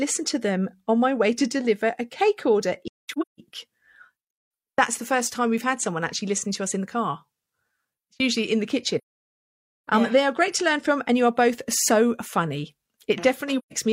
listen to them on my way to deliver a cake order each week. That's the first time we've had someone actually listening to us in the car. It's usually in the kitchen. um, yeah. they are great to learn from and you are both so funny. It definitely wakes me